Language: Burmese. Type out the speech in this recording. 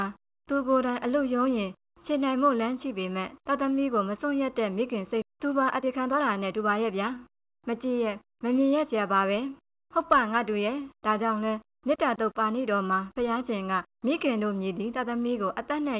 ာသူကိုယ်တိုင်အလုယုံရင်ရှင်နိုင်မို့လမ်းချိပေမဲ့တသမီးကိုမစွန့်ရက်တဲ့မိခင်စိတသူပါအသေးခံသွားတာနဲ့တူပါရဲ့ဗျာမကြည့်ရဲ့မမြင်ရကြပါပဲဟုတ်ပါငါတို့ရဲ့ဒါကြောင့်လဲမေတ္တာတုတ်ပါဏိတော်မှာဘုရားရှင်ကမိခင်တို့မြည်သည့်တသမီးကိုအသက်နဲ့